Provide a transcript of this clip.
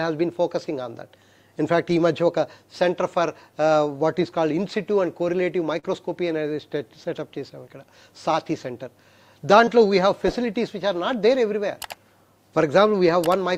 has been focusing on that in fact ఈ మధ్య ఒక centre for what is called in situ and correlative microscopy అనేది setup చేసాం ఇక్కడ సాతి సెంటర్ దాంట్లో we have facilities which are not there everywhere for example we have one